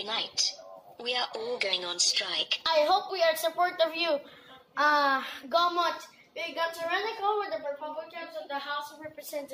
unite. We are all going on strike. I hope we are support of you. Uh, Gaumont began to call over the Republicans of the House of Representatives